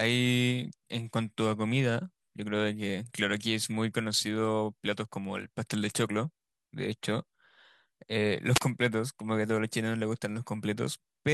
ahí en cuanto a comida, yo creo de que, claro, aquí es muy conocido platos como el pastel de choclo, de hecho, eh, los completos, como que a todos los chilenos les gustan los completos,